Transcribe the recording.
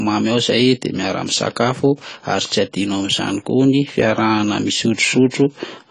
mofomamy ao izahay, dia miaraka misakafo ary tsy adino amizany ko ny fiarahana misotrosotro